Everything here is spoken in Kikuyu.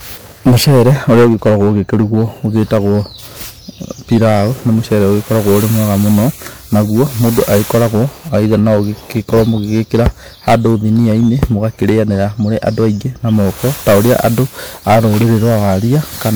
Mũcere ũrĩa ũgĩkoragwo ũgĩkĩrugwo ũgĩtagwo pilau nĩ mũcere ũgĩkoragwo ũrĩ mwega mũno, naguo mũndũ agĩkoragwo either no mũgĩkorwo mũgĩgĩkĩra handũ thinia-inĩ mũgakĩrĩanĩra mũrĩ andũ ingĩ na moko. Ta ũria andũ a rũrĩrĩ rwa waria kana